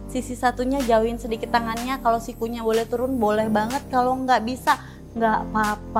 sisi satunya jauhin sedikit tangannya kalau sikunya boleh turun boleh banget kalau nggak bisa nggak apa-apa